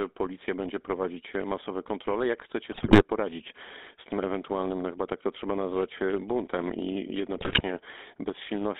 policja będzie prowadzić masowe kontrole? Jak chcecie sobie poradzić z tym ewentualnym, no chyba tak to trzeba nazwać, buntem i jednocześnie bezsilnością